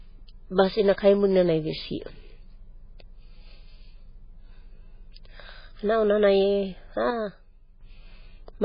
Basina kaimunanai vesi'o. A'ana ounanai a'a